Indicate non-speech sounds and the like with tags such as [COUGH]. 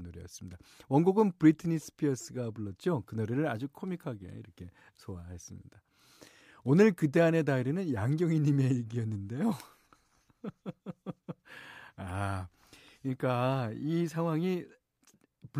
노래였습니다. 원곡은 브리트니 스피어스가 불렀죠. 그 노래를 아주 코믹하게 이렇게 소화했습니다. 오늘 그대 안의 다이리는 양경희 님의 얘기였는데요 [LAUGHS] 아, 그러니까 이 상황이